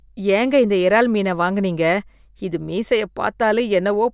ஏங்க இந்த இறால் மீனை வாங்குனீங்க? இது மீசைய பார்த்தாலே என்னவோ